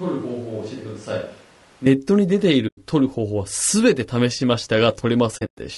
取る方法を教えてくださいネットに出ている取る方法は全て試しましたが取れませんでし